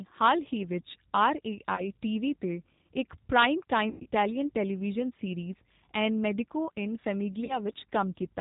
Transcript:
ਹਾਲ ਹੀ ਵਿੱਚ RAI TV ਤੇ ਇੱਕ prime time Italian television series, Un Medico in Famiglia ਵਿੱਚ ਕੰਮ ਕੀਤਾ